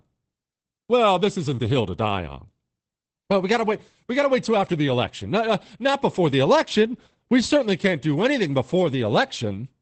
Well, this isn't the hill to die on. Well, we gotta wait. We gotta wait till after the election. Not, uh, not before the election. We certainly can't do anything before the election.